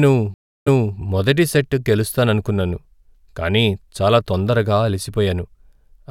మొదటి సెట్ గెలుస్తాననుకున్నాను, కానీ చాలా తొందరగా అలిసిపోయాను.